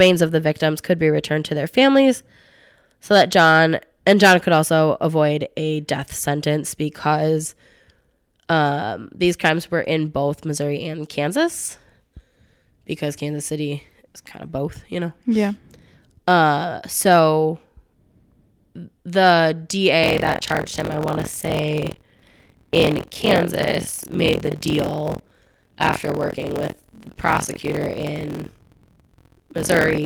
remains of the victims could be returned to their families so that John and John could also avoid a death sentence because um, these crimes were in both Missouri and Kansas because Kansas City is kind of both, you know? Yeah. Uh, so the DA that charged him, I want to say in Kansas made the deal after working with the prosecutor in Missouri